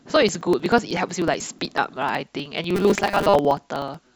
so is good because it helps you like speed up lah I think and you lose like a lot of water